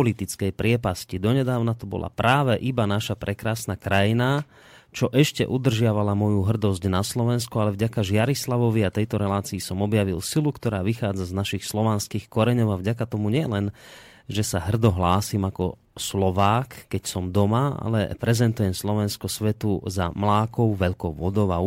politickej priepasti. Donedávna to bola práve iba naša prekrásna krajina, čo ešte udržiavala moju hrdosť na Slovensku, ale vďaka Žiarislavovi a tejto relácii som objavil silu, ktorá vychádza z našich slovanských koreňov a vďaka tomu nielen že sa hrdo hlásim ako Slovák, keď som doma, ale prezentujem Slovensko svetu za mlákov, veľkou vodou a